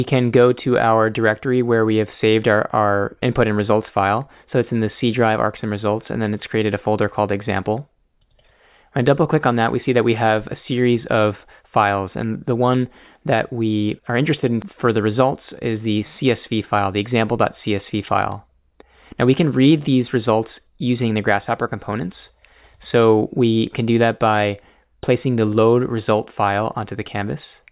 can go to our directory where we have saved our, our input and results file. So it's in the C drive, Archsim results, and then it's created a folder called example. When I double click on that, we see that we have a series of files, and the one that we are interested in for the results is the CSV file, the example.csv file. Now we can read these results using the Grasshopper components. So we can do that by placing the load result file onto the canvas